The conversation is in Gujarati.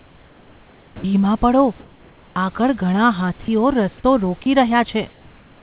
ધીમા પડો. આગળ ઘણા હાથીઓ રસ્તો રોકી રહ્યા છે.